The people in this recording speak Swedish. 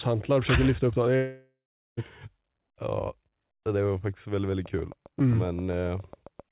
hantlar och försöker lyfta upp dem. Det Ja, det var faktiskt väldigt, väldigt kul. Mm. Men eh,